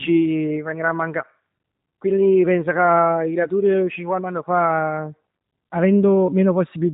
oggi vengono a mancà. Quindi penso ca 'e creatur 'e cinquant'anni fa, avendo meno possibilità